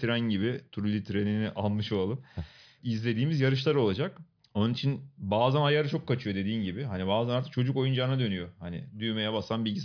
tren gibi Trulli trenini almış olalım. izlediğimiz yarışlar olacak. Onun için bazen ayarı çok kaçıyor dediğin gibi. Hani bazen artık çocuk oyuncağına dönüyor. Hani düğmeye basan bilgisayar